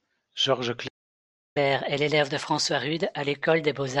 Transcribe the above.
Georges Clère est l'élève de François Rude à l'École des beaux-arts